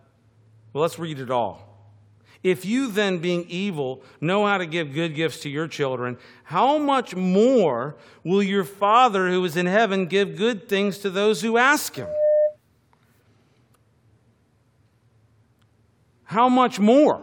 well, let's read it all. If you then, being evil, know how to give good gifts to your children, how much more will your Father who is in heaven give good things to those who ask him? How much more?